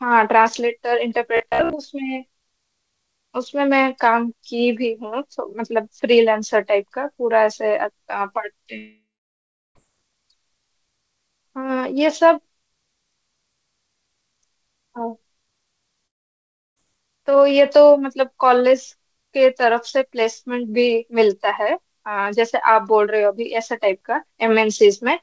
हाँ translator interpreter उसमें उसमें मैं काम की भी हूँ तो मतलब फ्रीलांसर टाइप का पूरा ऐसे पार्ट टाइम हाँ ये सब हाँ, तो ये तो मतलब कॉलेज के तरफ से प्लेसमेंट भी मिलता है हाँ, जैसे आप बोल रहे हो अभी ऐसा टाइप का एमएनसीज में